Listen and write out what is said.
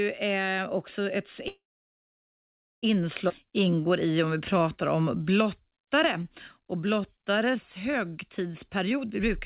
eh, också ett inslag ingår i om vi pratar om blottare. Och blottares högtidsperiod brukar